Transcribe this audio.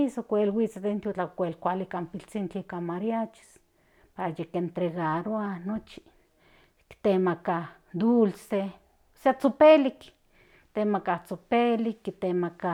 miza okual den yitiotlak huiki in pinzhinkli nika mariachi para yike entregarua nochi temaka duice ósea zhopelik kitemaka